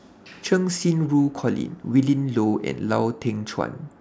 Cheng Xinru Colin Willin Low and Lau Teng Chuan